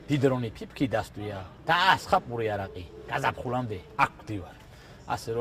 დიდრონი ფიფქი დასტვია და ასხაპური араყი გაზაფხულამდე აკვდივარ ასე